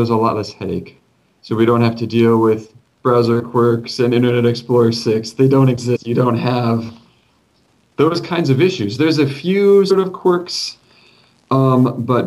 there's a lot less headache. So we don't have to deal with browser quirks and Internet Explorer 6. They don't exist. You don't have those kinds of issues. There's a few sort of quirks, um, but